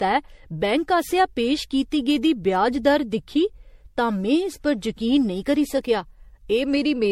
Bank आसेआ पेश कीती गेदी ब्याज दर दिक्खी तां में इस पर जकीन नेईं सकेआ! एह् मेरी